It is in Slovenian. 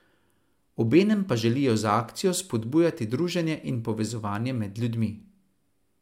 Obenem pa želijo z akcijo vzpodbujati druženje in povezovanje med ljudmi.